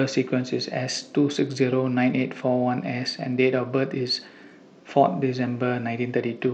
sequence IS S two six Zero nine eight four one S and Date of birth IS four December nineteen thirty two